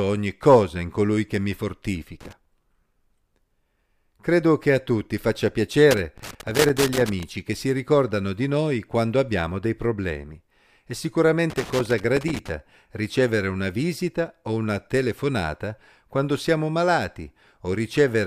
ogni cosa in colui che mi fortifica. Credo che a tutti faccia piacere avere degli amici che si ricordano di noi quando abbiamo dei problemi. È sicuramente cosa gradita ricevere una visita o una telefonata quando siamo malati o ricevere